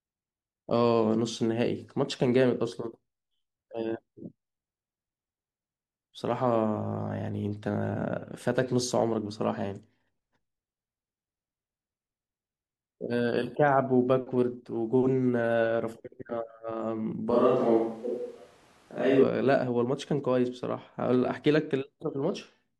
اه نص النهائي الماتش كان جامد اصلا آه بصراحة يعني انت فاتك نص عمرك بصراحة يعني آه كعب وباكورد وجون آه رافينيا آه بره 18 ايوه لا هو الماتش كان كويس بصراحة هقول- احكي لك اللي حصل في الماتش